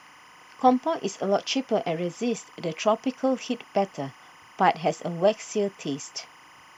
Compound is a lot cheaper and resists the tropical heat better but has a waxier taste